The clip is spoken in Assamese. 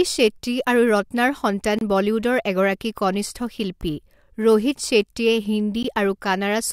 শেট্টী আৰু ৰত্নাৰ সন্তান বলীউডৰ এগৰাকী কনিষ্ঠ শিল্পী ৰোহিত শেট্টীয়ে হিন্দী আৰু কানাড়া